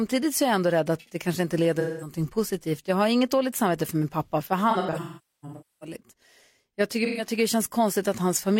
Samtidigt så är jag ändå rädd att det kanske inte leder någonting positivt. Jag har inget dåligt samvete för min pappa, för han har behandlat mig och mamma dåligt. Jag tycker, jag tycker det känns konstigt att hans familj